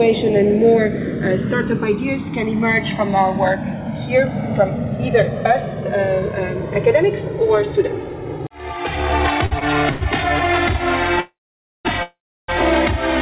innovation, and more uh, startup ideas can emerge from our work here, from either us uh, um, academics or students.